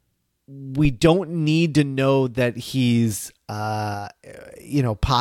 Mm-hmm. We don't need to know that he's, uh, you know,